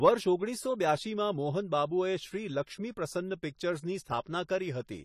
વર્ષ ઓગણીસસો બ્યાશીમાં મોહન બાબુએ શ્રી લક્ષ્મી પ્રસન્ન પિક્ચર્સની સ્થાપના કરી હતી.